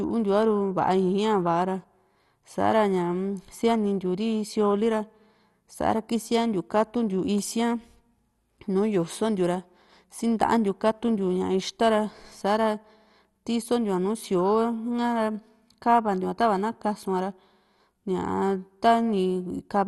yuntiua a´ru va´a ii´n va´a ra sa´ra usianintiu ro siooli ra sa´ra kisiantiu katuntiu isiaa´n nùù yosontiu ra si nta´a ntiu katuntiu ixta ra sa´ra tisontiua nùù síoo na´ra kavantiua tava na kasua ra ña ta´ni